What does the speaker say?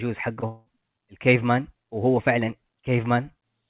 حقهم الكيف مان وهو فعلا كيف مان